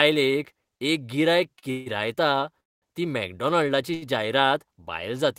बायलेक एक गिरायक किरायता ती मॅकडॉनाल्डाची जायरात बायलजातीचो